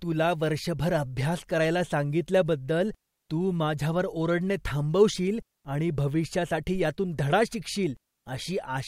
तुला वर्षभर अभ्यास करायला सांगितल्याबद्दल तू माझ्यावर ओरडणे थांबवशील आणि भविष्यासाठी यातून धडा शिकशील, अशी